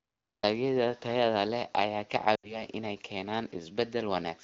Dalagyada tayada leh ayaa ka caawiya inay keenaan isbeddel wanaagsan.